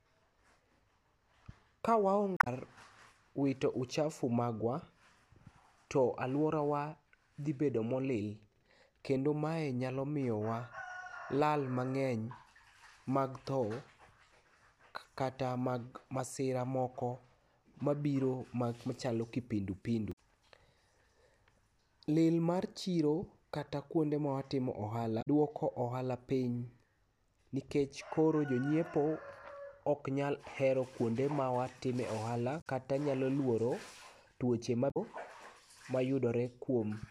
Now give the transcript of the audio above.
Ka waonge kar wito uchafu magwa, to alworawa dhi bedo molil kendo mae nyalo miyo wa lal mang'eny mag tho kata mag masira moko mabiro machalo kipindupindu. Lil mar chiro kata kuonde ma watimo ohala, dwoko ohala piny, nikech koro jonyiepo ok nyal hero kuonde ma watimo e ohala, kata nyalo luoro twoche mayudore kuom